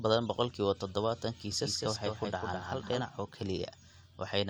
badan boqolkiba todobataan kiisaska waxay ka dhacaan hal dhinac oo keliya (hal dhinac) waxayna